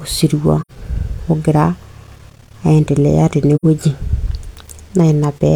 osirua ogira aiendelea tenewoji naa ina